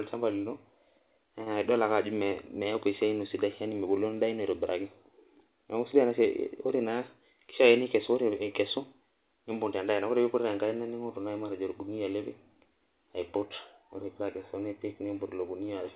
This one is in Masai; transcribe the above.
endaa ino idol ajo mebulu endaa ino aitobiraki neaku sidai enasia ore ikesu nibung tendaina ningoru orkunia lipik aiput arashu